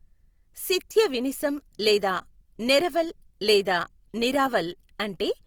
శిత్య వినిసం లేదా నెరవల్ లేదా నిరావల్ అంటే